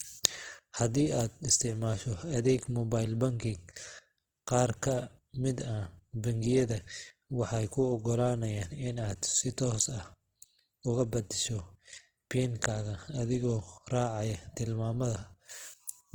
Haddii aad isticmaalayso adeeg mobile banking, qaar ka mid ah bangiyada waxay kuu oggolaanayaan in aad si toos ah uga beddesho PIN-ka adigoo raacaya tilmaamo